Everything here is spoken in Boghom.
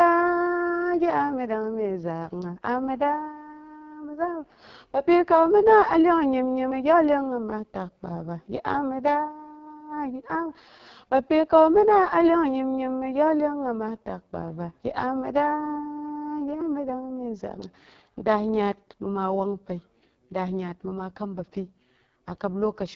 dangng, gi a mi dang mi zaakung, gi aa mi dangng gi aa mi dangng mi zaak'ung. Bapyi kau mina nyim- nyim mi gyok ngima taau kpaba, gi aa mi dangng gi mi dangng mi zaak'ung. Daah gyat mi ma wangpəi daah gyat mi ma kam bapyi a kab lokaci